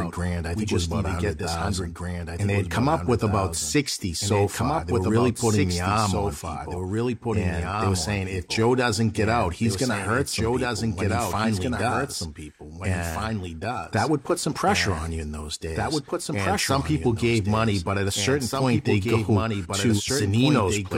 out we just need to get this hundred grand. I think it was about a hundred thousand. And they had come up with about 60 so far. They were really putting the arm on people. And they were saying, if Joe doesn't get out, he's going to hurt some people when he finally does. And that would put some pressure on you in those days. And some people gave money, but at a certain point, they